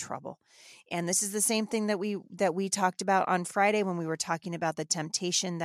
trouble. And this is the same thing that we that we talked about on Friday when we were talking about the temptation